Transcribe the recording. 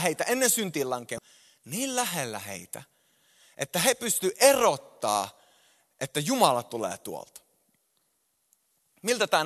heitä ennen syntillankemusta, niin lähellä heitä, että he pystyivät erottaa, että Jumala tulee tuolta. Miltä tämä